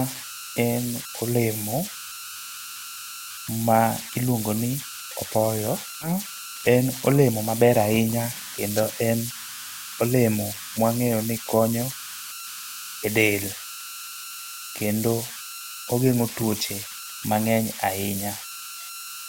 en olemo ma iluongo ni opoyo en olemo maber ahinya kendo en olemo mwang'eyo ni konyo e del kendo ogeng'o tuoche mang'eny ahinya.